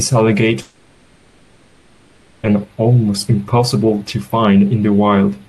alligators and almost impossible to find in the wild.